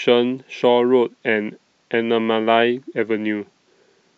Shaw Road and Anamalai Avenue